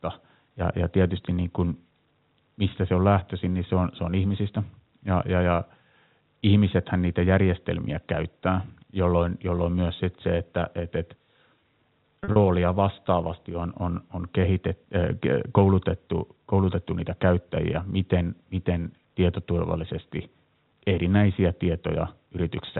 Ja, ja tietysti niin kuin, mistä se on lähtöisin, niin se on, se on ihmisistä. Ja, ja, ja ihmisethän niitä järjestelmiä käyttää, jolloin, jolloin myös sit se, että et, et, roolia vastaavasti on, on, on kehitet, äh, koulutettu, koulutettu niitä käyttäjiä, miten, miten tietoturvallisesti erinäisiä tietoja yrityksessä